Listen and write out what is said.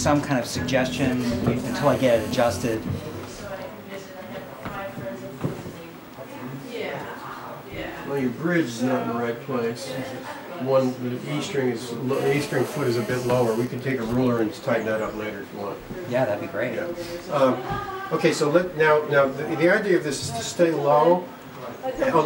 some kind of suggestion until I get it adjusted Well, your bridge is not in the right place. One, the E string is, the E string foot is a bit lower. We can take a ruler and tighten that up later if you want. Yeah, that'd be great. Yeah. Um, okay, so let, now, now the, the, idea of this is to stay low. Oh,